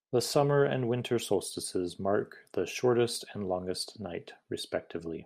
The summer and winter solstices mark the shortest and the longest night, respectively.